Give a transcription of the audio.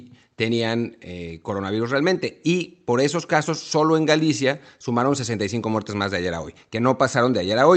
tenían eh, coronavirus realmente. Y por esos casos, solo en Galicia sumaron 65 muertes más de ayer a hoy, que no pasaron de ayer a hoy,